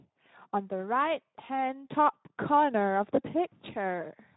on the right hand top corner of the picture